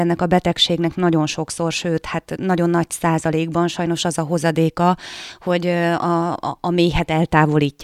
ennek a betegségnek nagyon sokszor, sőt, hát nagyon nagy százalékban sajnos az a hozadéka, hogy a, a, a méhet eltávolítják.